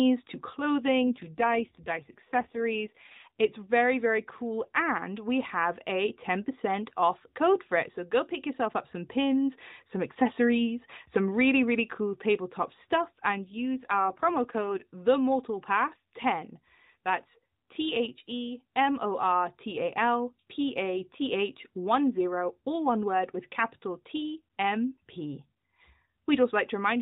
to clothing to dice to dice accessories. It's very, very cool, and we have a 10% off code for it. So go pick yourself up some pins, some accessories, some really, really cool tabletop stuff, and use our promo code The Mortal Path 10. That's T H E M O R T A L P A T H 1 0, all one word with capital T M P. We'd also like to remind